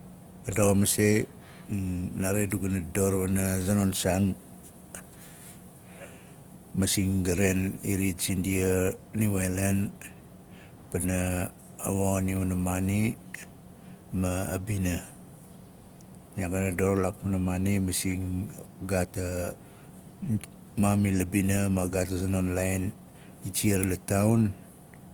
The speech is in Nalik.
Ka daxa masei naari adu gana dador wana zanon saaan masing ga ren iriyat sindia niu aailan pana a woin iwana a maani ma a bina. Iyaak gana dador laak wana maani masing gaat a maan ila bina ma gaat azanon laain dit siar la taaun